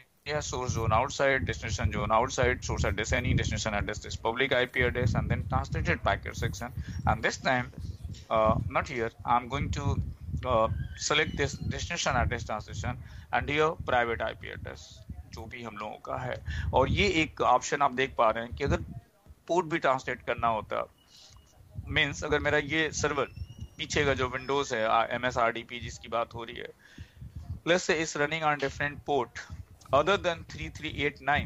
criteria source zone outside destination zone outside source address any destination address this public ip address and then translated packet section and this time uh, not here i'm going to uh, select this destination address translation and your private ip address जो भी हम लोगों का है और ये एक option आप देख पा रहे हैं कि अगर पोर्ट भी ट्रांसलेट करना होता मीन्स अगर मेरा ये सर्वर पीछे का जो विंडोज है M S R D P जिसकी बात हो रही है प्लस से इस running on different port other than three three eight nine